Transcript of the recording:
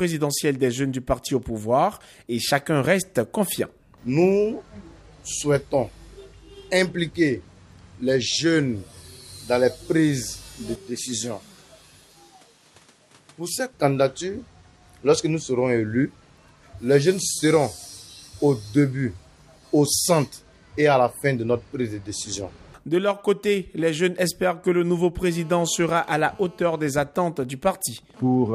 présidentiel des jeunes du parti au pouvoir et chacun reste confiant. Nous souhaitons impliquer les jeunes dans les prises de décision. Pour cette candidature, lorsque nous serons élus, les jeunes seront au début, au centre et à la fin de notre prise de décision. De leur côté, les jeunes espèrent que le nouveau président sera à la hauteur des attentes du parti. Pour